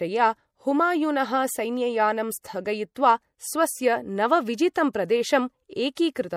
हुमायूनः सैन्ययानं स्थगयित्वा, स्वस्य नवविजितं प्रदेशम् एकीकृतवान्।